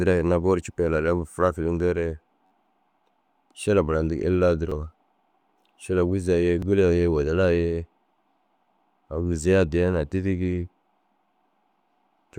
hinnaa boo ru yaliyaa gii fura filiyindoore šila bura yindigi illaa duro. Šila wûzaa ye gûleyaa ye wuderi a ye au wûzeya addiya na dîrigii. Te